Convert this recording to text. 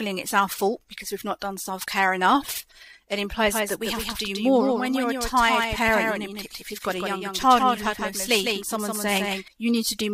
it's our fault because we've not done self care enough it implies that we have to do more. And when you're a tired parent, you know, particularly if you've got a younger child and you've had no sleep, and someone's saying you need to do